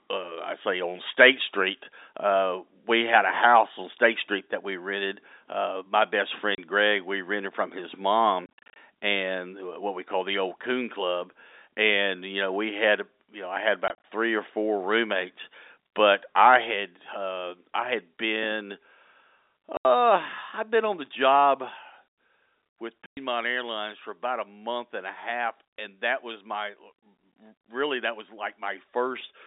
uh, I say on State Street. Uh, we had a house on State Street that we rented. Uh, my best friend Greg, we rented from his mom, and what we call the old coon club. And, you know, we had, you know, I had about three or four roommates, but I had, uh, I had been, uh, I've been on the job with Piedmont Airlines for about a month and a half. And that was my, really, that was like my first